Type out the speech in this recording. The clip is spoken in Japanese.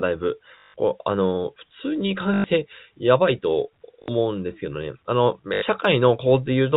だいぶ。こう、あのー、普通に考て やばいと思うんですけどね。あの、社会の構図で言う